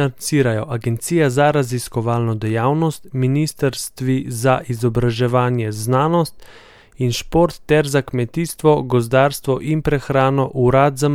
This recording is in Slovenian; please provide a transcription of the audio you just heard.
sofinancirajo agencija za raziskovalno dejavnost, ministrstvi za izobraževanje, znanost in šport ter za kmetijstvo, gozdarstvo in prehrano, urad za